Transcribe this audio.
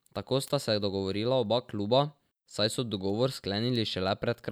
Tako sta se dogovorila oba kluba, saj so dogovor sklenili šele pred